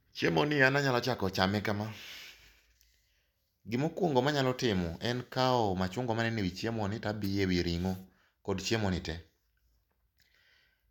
Chiemoni an anyalo chako chame kama. Gima okuongo manyalo timo en kawo machunga maneno ewi chiemoni to abiyo ewi ring'o kod chiemo ni tee.